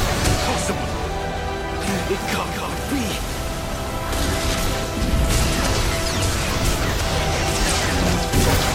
Impossible. It can't be.